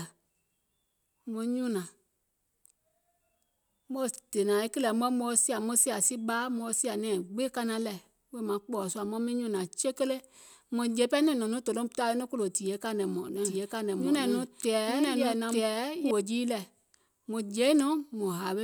muŋ nyùnȧŋ, muŋ dènȧŋ kìlɛ̀ mɔ̀ɛ̀ muŋ sìȧ muŋ sìȧ sìɓaȧ muŋ sìȧ nɛ̀ɛ̀ŋ gbiŋ kanaŋ lɛ̀ wèè maŋ kpɔ̀ɔ̀ sùȧ, maŋ miŋ nyùnȧŋ chekele, mùŋ jè pɛɛ nɔŋ mùŋ tawe nɔŋ kùlò tìyèe mȧŋ diȧ, nynȧiŋ nɔŋ tɛ̀ɛ̀ yɛ̀ɛ naum kùwò jii lɛ̀, mùŋ jèeiŋ nɔŋ mùŋ hawe,